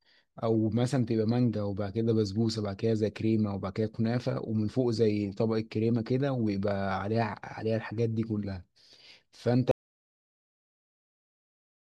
او مثلا تبقى مانجا وبعد كده بسبوسه وبعد كده زي كريمه وبعد كده كنافه ومن فوق زي طبقه كريمه كده ويبقى عليها عليها الحاجات دي كلها فانت